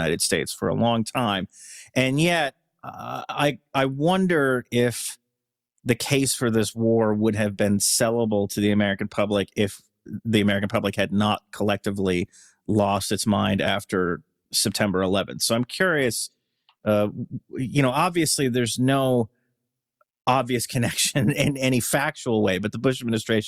united states for a long time and yet uh, i i wonder if the case for this war would have been sellable to the american public if the american public had not collectively lost its mind after september 11th so i'm curious uh, you know obviously there's no obvious connection in any factual way, but the Bush administration